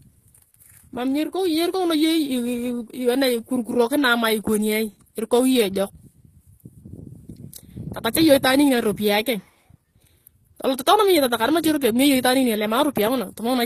mam nyerukauna iyong ikurukurokina ama ikoniai, irukou iyong niti ejok. tatach iyong itaan ngini ngaropiyae keng. eolot tokona nabo iyong tosakaa nabo ngache ropiyae kime iyong itaan ngini, tolema ngaropiyae nguna, ngaropiyae nguna, kitumau